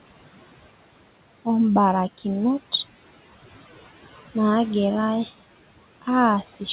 ombarakinot naagirae aasishore